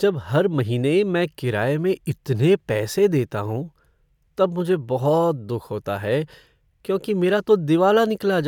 जब हर महीने मैं किराए में इतने पैसे देता हूँ तब मुझे बहुत दुख होता है क्योंकि मेरा तो दिवाला निकला